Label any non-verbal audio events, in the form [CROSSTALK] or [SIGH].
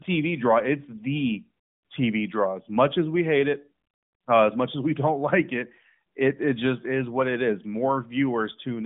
TV draw, it's the TV draw. As much as we hate it, uh, as much as we [LAUGHS] don't like it, it, it just is what it is. More viewers tune